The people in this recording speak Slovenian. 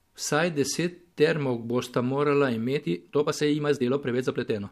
Vsaj deset termovk bosta morala imeti, to pa se jima je zdelo preveč zapleteno.